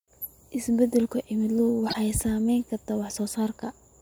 Isbeddelka cimiladu waxay saameyn kartaa wax soo saarka.